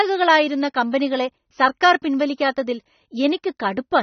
കുത്തകകളായിരുന്ന കമ്പനികളെ സർക്കാർ പിൻവലിക്കാത്തതിൽ എനിക്കു കടുപ്പായി.